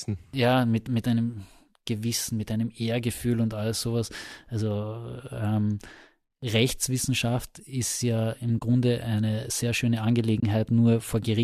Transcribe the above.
Ja, mit, mit einem Gewissen, mit einem Ehrgefühl und alles sowas. Also ähm, Rechtswissenschaft ist ja im Grunde eine sehr schöne Angelegenheit, nur vor Gericht